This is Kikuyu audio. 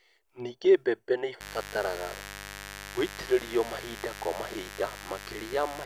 Ningĩ, mbembe nĩ cibataraga gũitĩrĩrio mahinda kwa mahinda, makĩria